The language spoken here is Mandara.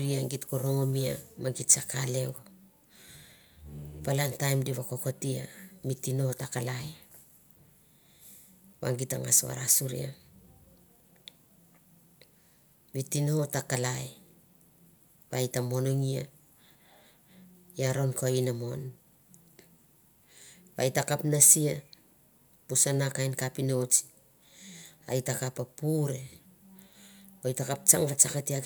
git ko rongmi ma git sa ka lengo palan taim di vakokotia mi tino ta kalai va git ta ngas varasaria mi tino ta kalai va i ta monangi i aron ko ina mon va i ta kap nasiabu sana kain kapinotsi va i ta kapa pure va i ta kap tsang vtsakatia